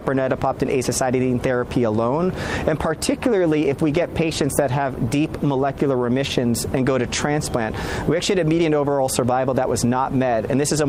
eprenetapopt and azacitidine therapy alone. And particularly if we get patients that have deep molecular remissions and go to transplant, we actually had a median overall survival that was not met. And this is a